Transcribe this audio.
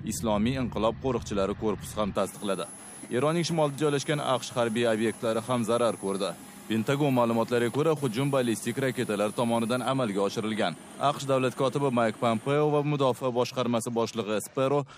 Islomiy inqilob qo'riqchilari korpusi ham tasdiqladi. Eronning shimolida joylashgan AQSh harbiy obyektlari ham zarar ko'rdi. Pentagon ma'lumotlariga ko'ra, hujum ballistik raketalar tomonidan amalga oshirilgan. AQSh davlat kotibi Mike Pompeo va mudofaa boshqarmasi boshlig'i Spero